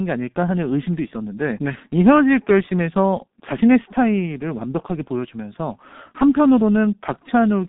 게 아닐까 하는 의심도 있었는데 네. 이 헤어질 결심에서 자신의 스타일을 완벽하게 보여주면서 한편으로는 박찬욱의